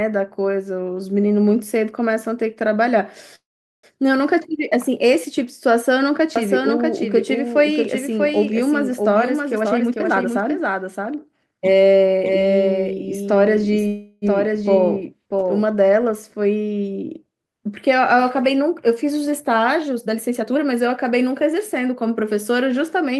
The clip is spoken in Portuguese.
da coisa. Os meninos muito cedo começam a ter que trabalhar. Não, eu nunca tive, assim, esse tipo de situação eu nunca tive. O, o que eu tive foi, assim, ouvi umas histórias que eu achei muito pesadas, sabe? É, e histórias de, pô, uma delas foi porque eu, eu acabei nunca, eu fiz os estágios da licenciatura, mas eu acabei nunca exercendo como professora, justamente